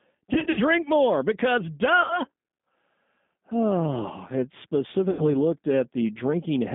tend to drink more because, duh! Oh, it specifically looked at the drinking